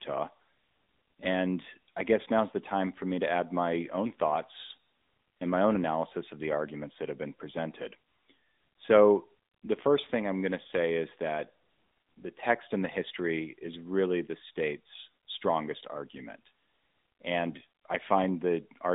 Utah. And I guess now's the time for me to add my own thoughts and my own analysis of the arguments that have been presented. So, the first thing I'm going to say is that the text and the history is really the state's strongest argument. And I find the